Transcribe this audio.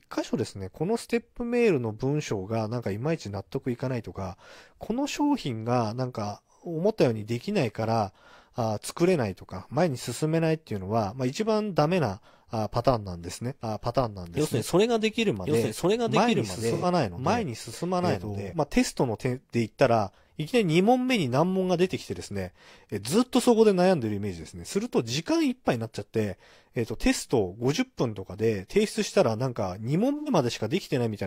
箇所ですね、このステップメールの文章がなんかいまいち納得いかないとか、この商品がなんか思ったようにできないから、あ作れないとか前に進めないっていうのは、まあ、一番ダメなあパターンなんですね。要するにそれができるまで前に進まないので、えーとまあ、テストの点で言ったらいきなり2問目に難問が出てきてですね、えずっとそこで悩んでるイメージですね。すると時間いっぱいになっちゃって、えーと、テスト50分とかで提出したらなんか2問までしかできてないみたい